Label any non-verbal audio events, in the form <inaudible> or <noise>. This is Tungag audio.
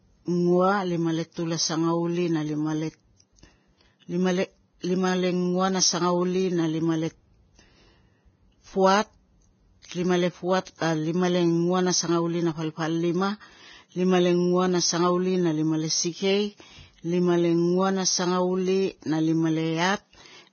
<hesitation> lima lengua na sangauli na lima le puat, lima <unintelligible> lengua na sangauli. na palpalima, lima lengua na sangauli na lima le sikei, lima lengua na sangauli na lima le iat,